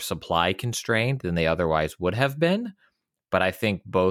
supply constrained than they otherwise would have been, but I think both